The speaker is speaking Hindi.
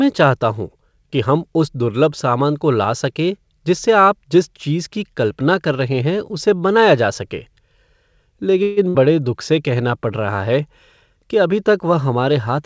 में चाहता हूँ कि हम उस दुर्लभ सामान को ला सकें जिससे आप जिस चीज की कल्पना कर रहे हैं, उसे बनाया जा सके, लेकिन बड़े दुख से कहना पड़ रहा है कि अभी तक वह हमारे हाथ